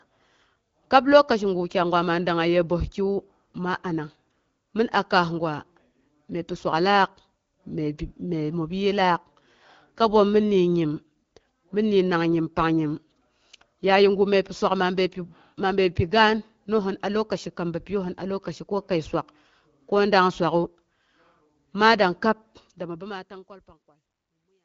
kab lokaci gu wukyai pang min dangnge yəbəskiwu, ma anang. Mɨn a kaas gwa məi pi swaklaak, məi mob yii laak, kaboom minni nyim, mɨnni pang nyim pang nyim. Yayigu məi pyi swak maa bəi pi ganosin a lokaci kam bapyiyosɨn, a lokaci kam bapyiyosɨn, a lokaci ko kəi swak ko dang swak'u ma dang kab dami bəoma tangkwal pangkwal mi muiya,